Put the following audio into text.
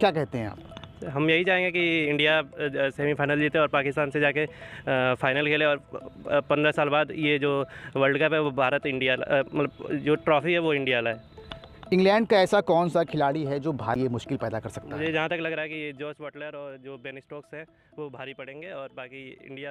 क्या कहते हैं आप हम यही चाहेंगे कि इंडिया सेमीफाइनल जीते और पाकिस्तान से जाके फाइनल खेले और पंद्रह साल बाद ये जो वर्ल्ड कप है वो भारत इंडिया मतलब जो ट्रॉफी है वो इंडिया लाए इंग्लैंड का ऐसा कौन सा खिलाड़ी है जो भारत लिए मुश्किल पैदा कर सकता है मुझे जहाँ तक लग रहा है कि ये जॉर्ज बटलर और जो बेन स्टोक्स हैं वो भारी पड़ेंगे और बाकी इंडिया